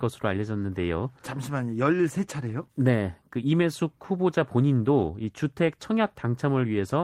것으로 알려졌는데요. 잠시만요. 열세 차례요 네. 그 임혜숙 후보자 본인도 이 주택 청약 당첨을 위해서